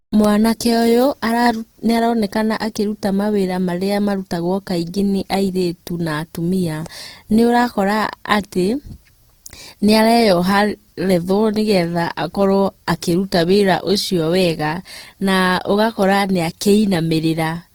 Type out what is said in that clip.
Mwanake ũyũ nĩaronekana akĩruta mawĩra marĩa marutagwo kaingĩ nĩ airĩtu na atumia. Nĩũrakora atĩ nĩareyoha retho, nĩgetha akorwo akĩruta wĩra ũcio wega. Na ũgakora akĩinamĩrĩra,